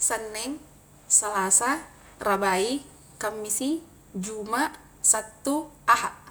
Sanneng, salasa, rabai, kammisi, juma, sattu, aha.